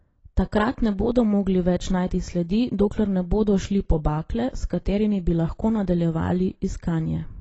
Takrat ne bodo mogli več najti sledi, dokler ne bodo šli po bakle, s katerimi bi lahko nadaljevali iskanje.